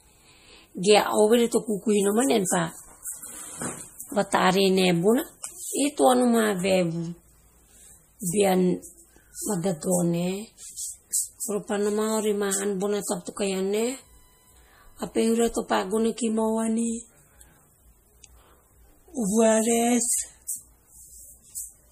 ge a oveve to kukuhi toman, ean pa vatare ne bona, e toa noma vaevuru bean vadadao ne, ore pa noma, ore ma ann bona taba to kahi ma ann ne, o pehura topa de kimau an e, o vua rice